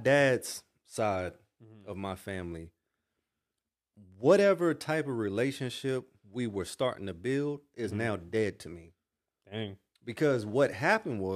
dad's side mm-hmm. of my family, whatever type of relationship we were starting to build is mm-hmm. now dead to me. Dang. Because what happened